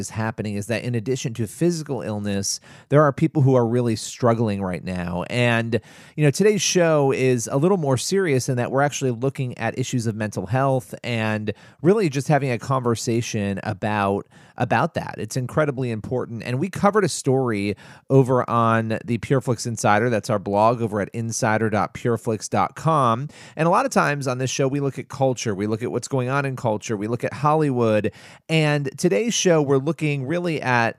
is happening is that in addition to physical illness, there are people who are really struggling right now. And, you know, today's show is a little more serious in that we're actually looking at issues of mental health and really really just having a conversation about about that. It's incredibly important. And we covered a story over on the Pureflix Insider. That's our blog over at insider.pureflix.com. And a lot of times on this show, we look at culture, we look at what's going on in culture, we look at Hollywood. And today's show, we're looking really at